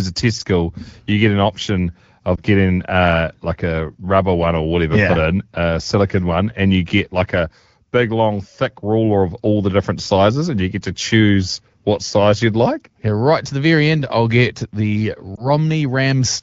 a testicle, you get an option of getting uh, like a rubber one or whatever yeah. put in, a silicon one, and you get like a big, long, thick ruler of all the different sizes, and you get to choose what size you'd like. Yeah, right to the very end, I'll get the Romney Ram